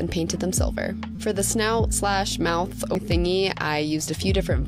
and painted them silver. For the snout slash mouth thingy, I used a few different